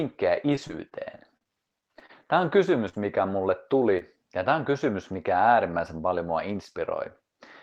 vinkkejä isyyteen? Tämä on kysymys, mikä mulle tuli, ja tämä on kysymys, mikä äärimmäisen paljon mua inspiroi.